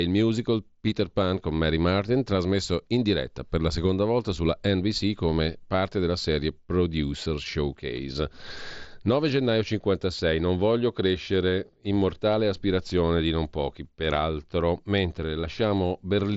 il musical Peter Pan con Mary Martin, trasmesso in diretta per la seconda volta sulla NBC come parte della serie Producer Showcase. 9 gennaio 1956, Non voglio crescere, immortale aspirazione di non pochi, peraltro, mentre lasciamo Berlino